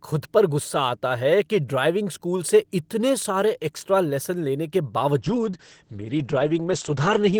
खुद पर गुस्सा आता है कि ड्राइविंग स्कूल से इतने सारे एक्स्ट्रा लेसन लेने के बावजूद मेरी ड्राइविंग में सुधार नहीं